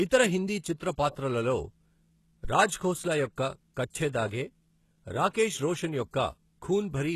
ఇతర హిందీ చిత్ర పాత్రలలో రాజ్ ఖోస్లా యొక్క కచ్చే ధాగే, రాకేశ్ రోషన్ యొక్క ఖూన్ భరీ